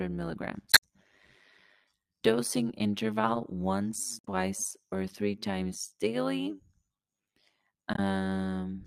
milligrams. Dosing interval once, twice, or three times daily. Um,